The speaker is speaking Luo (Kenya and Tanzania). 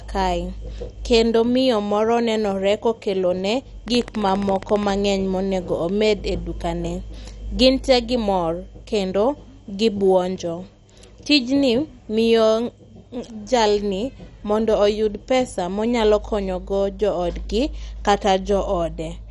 kae. Kendo miyo moro nenore kokelone gik ma moko mangény monego omed e dukane. Gin te gimor, kendo gibuonjo. Tijni miyo jalni, mondo oyud pesa ma onyalo konyo go jo odgi, kata joode.